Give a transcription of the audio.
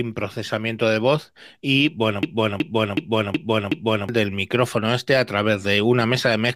procesamiento de voz. Y bueno, del micrófono este a través de una mesa de